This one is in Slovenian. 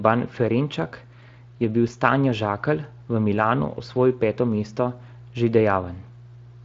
Urban Ferenčak je bil s Tanjo Žakelj, v Milanu je osvojila peto mesto, že dejaven.